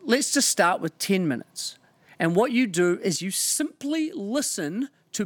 let's just start with 10 minutes. And what you do is you simply listen to